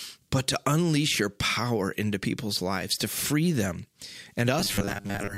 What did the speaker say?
but to unleash your power into people's lives, to free them and us for that matter